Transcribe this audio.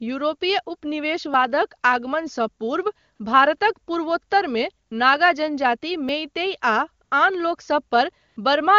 यूरोपीय उपनिवेशवादक आगमनसँ पूर्व, भारतक पूर्वोत्तरमे नागा जनजाति, मेईतई आ आन लोकसबपर बर्मासँ